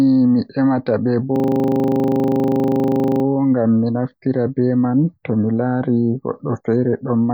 mi emata ɓe bo ngam mi naftira be man tomi laari goɗɗo feere ɗon